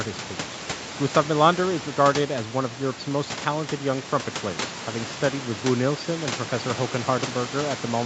artist page. Gustav Melander is regarded as one of Europe's most talented young trumpet players, having studied with Bo Nilsson and Professor Håkan Hardenberger at the Malmö